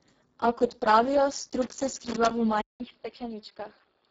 A, kot pravijo, strup se skriva v majhnih stekleničkah.